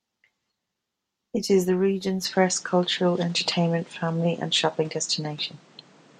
It is the region's first cultural, entertainment, family and shopping destination.